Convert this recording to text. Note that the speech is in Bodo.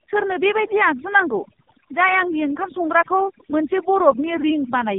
सोरनो बेबायदि आगजु नांगौ, जाय आंनि ओंखाम संग्राखौ मोनसे बरफनि रिंक बानायो?